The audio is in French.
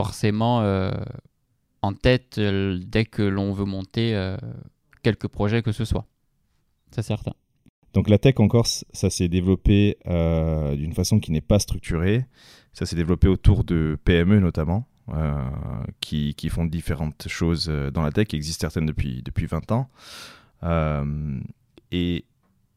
forcément en tête dès que l'on veut monter quelques projets que ce soit. C'est certain. Donc la tech en Corse, ça s'est développé d'une façon qui n'est pas structurée. Ça s'est développé autour de PME notamment. Euh, qui, font différentes choses euh, dans la tech, qui existent certaines depuis, depuis 20 ans. Euh, et